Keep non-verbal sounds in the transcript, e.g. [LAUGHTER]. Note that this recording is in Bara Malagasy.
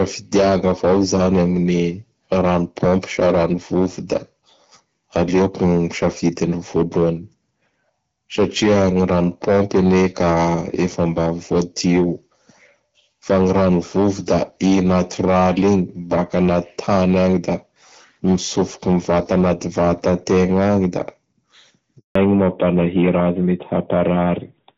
hapisafidiagna avao zany ami'ny rano pômpy sa ranovovo da aleoko misafidy ny vôloany satria ny rano pômpy anie ka efa mba voadio fa gny rano vovo da i natoraly igny, baka anaty tagny agny; da mitsofoky mivanta anatitegna agny; da zay gny mapanahira azy mety haparary. [NOISE]